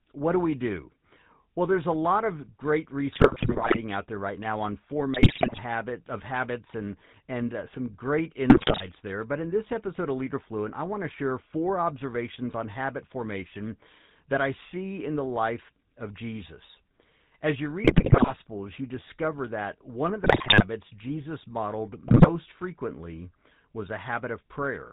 what do we do? Well, there's a lot of great research and writing out there right now on formation habit of habits and and uh, some great insights there. But in this episode of Leader Fluent, I want to share four observations on habit formation that I see in the life of Jesus. As you read the Gospels, you discover that one of the habits Jesus modeled most frequently was a habit of prayer.